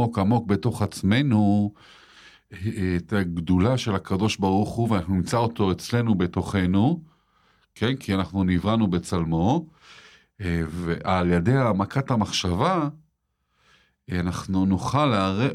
עמוק עמוק בתוך עצמנו את הגדולה של הקדוש ברוך הוא, ואנחנו נמצא אותו אצלנו בתוכנו, כן? כי אנחנו נבראנו בצלמו, אה, ועל ידי העמקת המחשבה, אה, אנחנו נוכל לעורר,